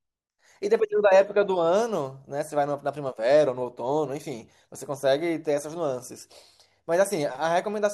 E dependendo da época do ano, né? Se vai no- na primavera ou no outono, enfim, você consegue ter essas nuances. Mas assim, a recomendação